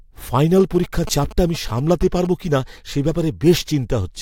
Final পরীক্ষার চাপটা আমি সামলাতে পারব কিনা সে ব্যাপারে বেশ চিন্তা হচ্ছে।